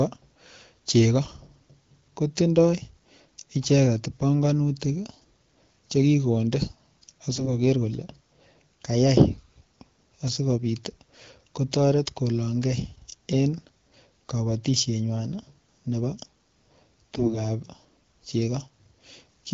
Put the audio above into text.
chego kotindoi icheget panganutik Che kikonde asi koker kole kayai asikobit kotoret kolongei en kabatisienywan nebo tugab chego ki